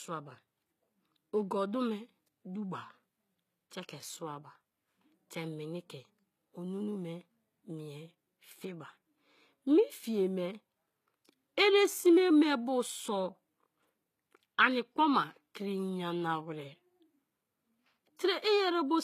suaba te menike onunu me mie fiba; mi fie me ere sme me bu so ani kpoma kri nyana wer i erebo